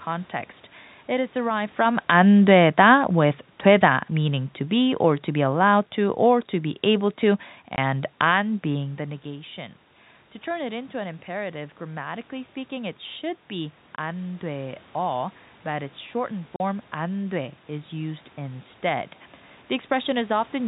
context. It is derived from 안 with 되다 meaning to be or to be allowed to or to be able to, and 안 being the negation. To turn it into an imperative, grammatically speaking, it should be 안 but its shortened form 안 is used instead. The expression is often